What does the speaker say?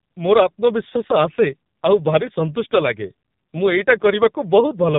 ମୋର ଆତ୍ମବିଶ୍ଵାସ ଆସେ ଆଉ ଭାରି ସନ୍ତୁଷ୍ଟ ଲାଗେ । ମୁଁ ଏଇଟା କରିବାକୁ ବହୁତ